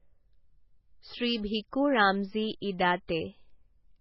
Shri Bhiku Ramji Idate